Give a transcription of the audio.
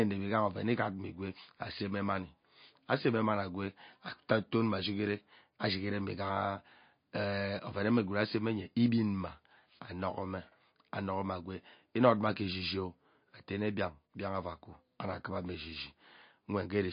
ghana oven ighat mma igwee aseme mani asene mma igwee aseme mani aseme mani agwee akwa tonme eshigere ashigereme ighaa ee oveneme gwood aseme nye igbenma anoghome nye, igbenma anoghome agwee inodma ghee eshi shi oh ateme biang, biang ava kuwu ava kuvana eshi shi nwe nghee ereshi